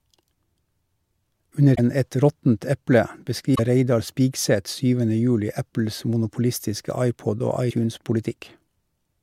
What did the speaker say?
Under "Et råttent eple" beskriver Reidar Spigseth 7. juli Apples monopolistiske iPod- og iTunes-politikk.